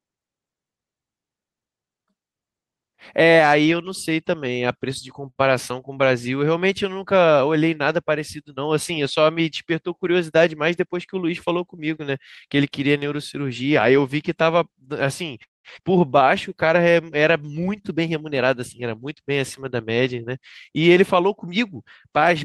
É, aí eu não sei também, a preço de comparação com o Brasil. Eu Realmente eu nunca olhei nada parecido, não. Assim, eu só me despertou curiosidade mais depois que o Luiz falou comigo, né? Que ele queria neurocirurgia. Aí eu vi que tava, assim, por baixo, o cara re- era muito bem remunerado, assim, era muito bem acima da média, né? E ele falou comigo, pasme,